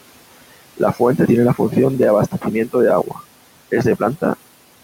La fuente, tiene la función de abastecimiento de agua, es de planta